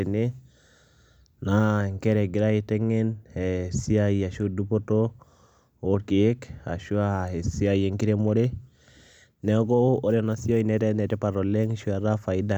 tene naa nkera egirai aiteng'en ee esiai ashu dupoto orkeek ashu a esiai enkiremore. Neeku ore ena siai netaa ene tipat oleng' ashu etaa faida